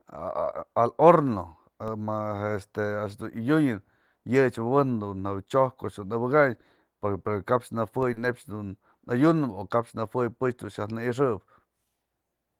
al horno më este a'ax adyunën, yë ech mëbëjnëp njawe xyopë koch abëka'any pero kap nawëy neyb dun adyunëp o kap nëwëy pën dun xiaj na'ayxëp.